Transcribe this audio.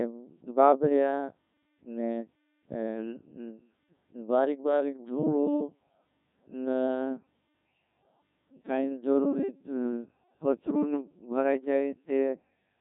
बाबर्या ने बारिक बारिक धूलों ने काई ज़रूरी कच्रून भराई जाए। ते